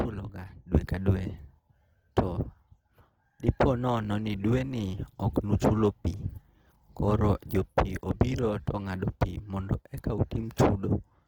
ichulo ga dwe ka dwe to di po nono ni dweni ok ne ucholo pi koro jo pi obiro to ong'ado pi mondo one ka utim chudo.